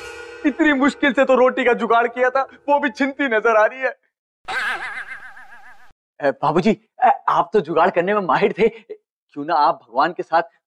इतनी मुश्किल से तो रोटी का जुगाड़ किया था वो भी छिंती नजर आ रही है बाबूजी आप तो जुगाड़ करने में माहिर थे क्यों ना आप भगवान के साथ